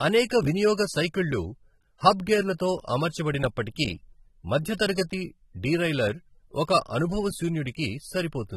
అనేక వినియోగ సైకిళ్ళు హబ్ గేర్లతో అమర్చబడినప్పటికీ, మధ్య తరగతి డీరైల్లర్ ఒక అనుభవశూన్యుడుకి సరిపోతుంది.